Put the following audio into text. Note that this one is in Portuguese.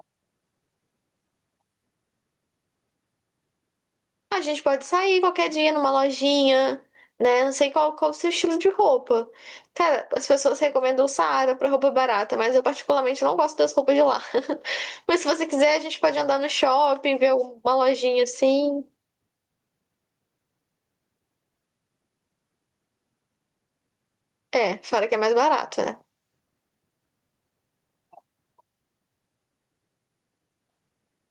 A gente pode sair qualquer dia numa lojinha, né? Não sei qual, qual o seu estilo de roupa. Cara, as pessoas recomendam o Saara pra roupa barata, mas eu particularmente não gosto das roupas de lá. Mas se você quiser, a gente pode andar no shopping, ver alguma lojinha assim. É, fora que é mais barato, né?